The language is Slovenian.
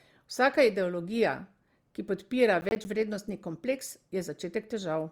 Vsaka ideologija, ki podpira večvrednostni kompleks, je začetek težav.